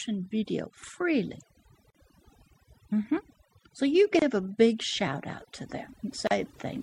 video freely. Mm-hmm. So you give a big shout out to them and say thank